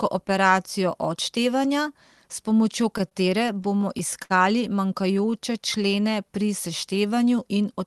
operacijo odštevanja, s pomočjo katere bomo iskali manjkajoče člene pri seštevanju in